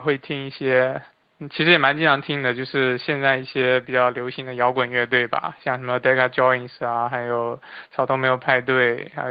会听一些，嗯其实也蛮经常听的，就是现在一些比较流行的摇滚乐队吧，像什么 Deca Joins 啊，还有草东没有派对，还有